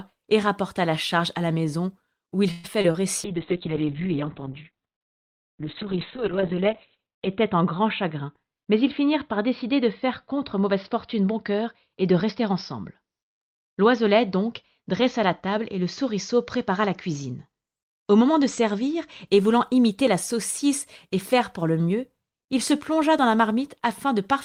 et rapporta la charge à la maison où il fait le récit de ce qu'il avait vu et entendu. Le souriceau et l'oiselet étaient en grand chagrin, mais ils finirent par décider de faire contre mauvaise fortune bon cœur et de rester ensemble. L'oiselet, donc, dressa la table et le souriceau prépara la cuisine. Au moment de servir, et voulant imiter la saucisse et faire pour le mieux, il se plongea dans la marmite afin de parfumer